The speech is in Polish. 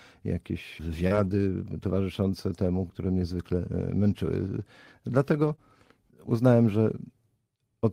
jakieś wywiady towarzyszące temu, które mnie zwykle e, męczyły. Dlatego uznałem, że od